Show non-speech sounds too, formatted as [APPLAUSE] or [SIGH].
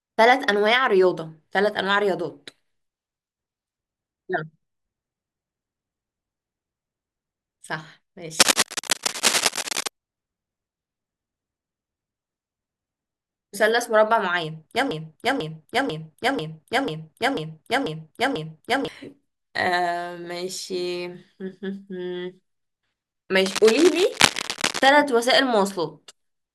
تلات انواع رياضه تلات انواع رياضات يلا صح ماشي مثلث مربع معين يلا آه ماشي [LAUGHS] ماشي قوليلي تلات وسائل مواصلات